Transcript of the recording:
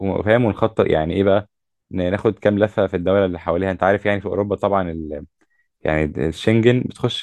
وفاهم ونخطط يعني ايه بقى ن- ناخد كام لفة في الدولة اللي حواليها انت عارف يعني في اوروبا طبعا ال... يعني الشنجن بتخش